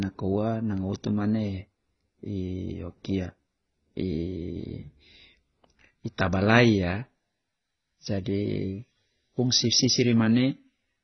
nako ua nanga utu mane i o kia tabalai ya, jadi fungsi sisir mane,